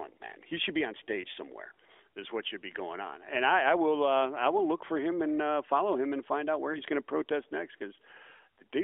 man. He should be on stage somewhere. Is what should be going on. And I, I will, uh, I will look for him and uh, follow him and find out where he's going to protest next because the dude's